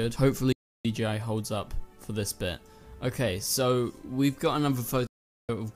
good. Hopefully CGI holds up for this bit. Okay, so we've got another photo of